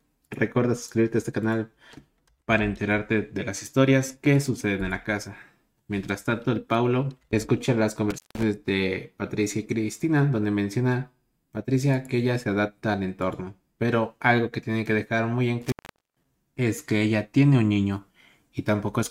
Recuerda suscribirte a este canal para enterarte de las historias que suceden en la casa. Mientras tanto, el Pablo escucha las conversaciones de Patricia y Cristina, donde menciona Patricia que ella se adapta al entorno. Pero algo que tiene que dejar muy en es que ella tiene un niño y tampoco es